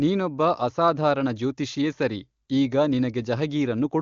ನೀನೊಬ್ಬ ಅಸಾಧಾರಣ ಜ್ಯೋತಿಷಿಯೇ ಸರಿ, ಈಗ ನಿನಗೆ ಜಹಗೀರನ್ನು